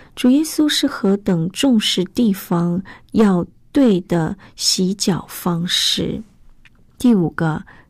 主耶稣是何等重视地方要对的洗脚方式。第五个